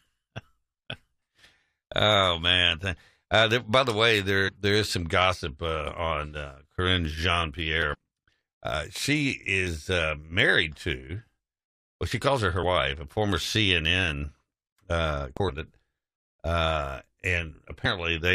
Oh man! Uh, there, by the way, there there is some gossip uh, on uh, Karine Jean Pierre. Uh, she is uh, married to, well, she calls her her wife, a former CNN uh, correspondent, and apparently they